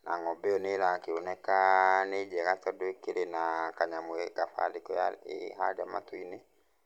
na ng'ombe ĩyo nĩĩrakĩoneka nĩ njega tondũ ĩkĩrĩ na kanyamũ gabandĩko ĩ harĩa matũ-inĩ.